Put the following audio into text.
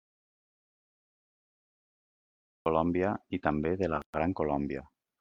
Colòmbia i també de la Gran Colòmbia.